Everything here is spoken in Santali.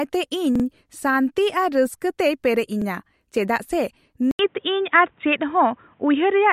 ᱟᱞᱟᱭᱛᱮ ᱤᱧ ᱥᱟᱱᱛᱤ ᱟᱨ ᱨᱟᱹᱥᱠᱟᱹ ᱛᱮᱭ ᱯᱮᱨᱮᱡᱤᱧᱟ ᱪᱮᱫᱟᱜ ᱥᱮ ᱱᱤᱛ ᱤᱧ ᱟᱨ ᱪᱮᱫᱦᱚᱸ ᱩᱭᱦᱟᱹᱨ ᱨᱮᱭᱟᱜ